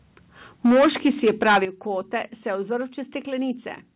Mož, ki si je pravil Kote, se je ozrl čez steklenice.